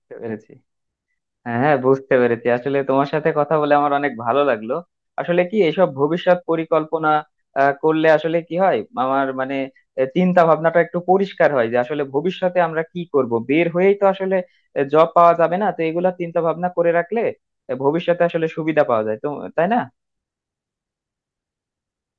পেরেছি হ্যাঁ হ্যাঁ বুঝতে পেরেছি আসলে তোমার সাথে কথা বলে আমার অনেক ভালো লাগলো আসলে কি এসব ভবিষ্যৎ পরিকল্পনা আহ, করলে আসলে কি হয় আমার মানে এ, চিন্তা ভাবনাটা একটু পরিষ্কার হয় যে আসলে ভবিষ্যতে আমরা কি করব বের হয়েই তো আসলে জব পাওয়া যাবে না তো এগুলা চিন্তা ভাবনা করে রাখলে এ, ভবিষ্যতে আসলে সুবিধা পাওয়া যায় তো তাই না